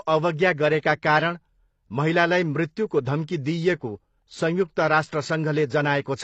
अवज्ञा गरेका कारण महिलालाई मृत्युको धम्की दिइएको संयुक्त राष्ट्रसङ्घले जनाएको छ।